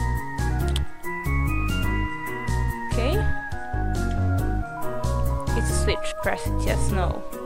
Okay. It's a switch. Press it. Yes. No.